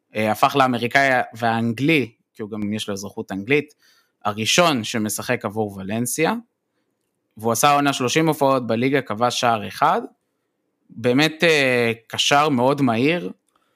אה, הפך לאמריקאי והאנגלי, כי הוא גם יש לו אזרחות אנגלית, הראשון שמשחק עבור ולנסיה. והוא עשה עונה 30 הופעות בליגה, כבש שער אחד. באמת אה, קשר מאוד מהיר,